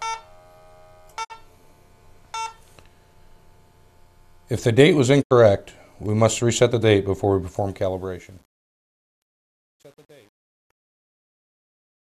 If the date was incorrect, we must reset the date before we perform calibration. reset the date, press and hold the B button